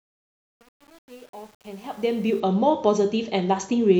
a regular day off can help them build a more positive and lasting